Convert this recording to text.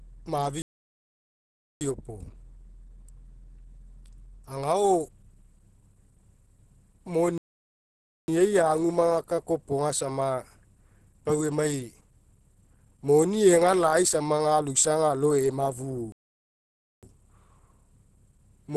mafiopo agao moniai eagu magaka kopoga sama pau emai moni ega lai sama aloisa aga alo emafu mo